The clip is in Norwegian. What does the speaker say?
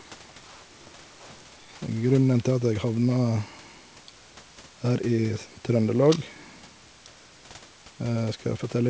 Grunnen til at jeg havna her i Trøndelag skal jeg fortelle